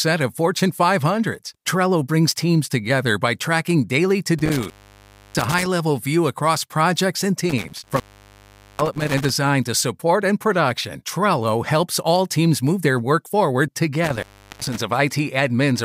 of Fortune 500s. Trello brings teams together by tracking daily to level view across projects and design to support and production, Trello helps all teams move their work forward together. of IT admins